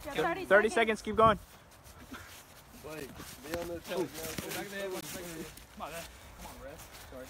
Yeah, 30, 30 seconds. seconds. keep going. Blake, be on the toes now. Come on, man. Come on, ref. Sorry.